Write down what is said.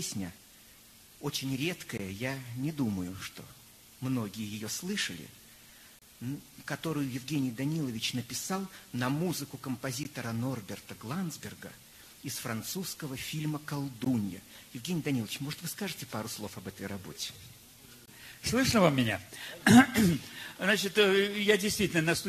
песня, очень редкая, я не думаю, что многие ее слышали – которую Евгений Данилович написал на музыку композитора Норберта Глансберга из французского фильма «Колдунья». Евгений Данилович, может, вы скажете пару слов об этой работе? Слышно вам меня? Значит, э, я действительно на